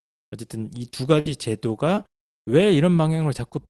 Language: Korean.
어쨌든 이 두 가지 제도가 왜 이런 방향으로 자꾸